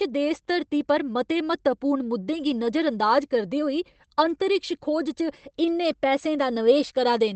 देस धरती पर मते म्हत्तवपूर्ण मुद्दें गी नजरअंदाज करदे होई अंतरिक्ष खोज च इन्ने पैसें दा नवेश करा दे